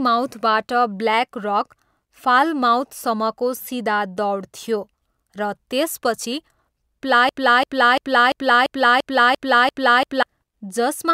प्लाइमाउथबाट Black Rock, फालमाउथसम्मको सिधा दौड थियो र त्यसपछि प्लाइमाउथमा जसमा